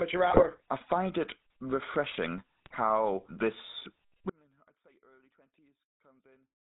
Amateur hour? I find it refreshing how this